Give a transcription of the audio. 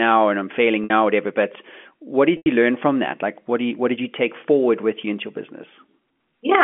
now, and I'm failing now, whatever. But what did you learn from that? Like, what do you, what did you take forward with you into your business? Yeah,